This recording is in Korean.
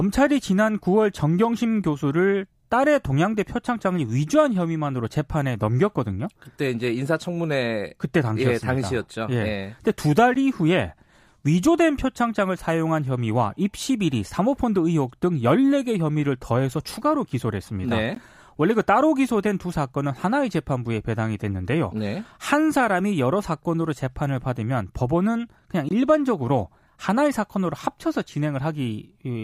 검찰이 지난 9월 정경심 교수를 딸의 동양대 표창장을 위조한 혐의만으로 재판에 넘겼거든요. 그때 이제 인사청문회 그때 당시였 예, 당시였죠. 예. 예. 근데 두달 이후에 위조된 표창장을 사용한 혐의와 입시비리, 사모펀드 의혹 등 14개 혐의를 더해서 추가로 기소를 했습니다. 네. 원래 그 따로 기소된 두 사건은 하나의 재판부에 배당이 됐는데요. 네. 한 사람이 여러 사건으로 재판을 받으면 법원은 그냥 일반적으로 하나의 사건으로 합쳐서 진행을 하기